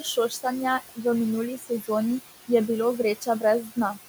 Šoštanja v minuli sezoni je bilo vreča brez dna.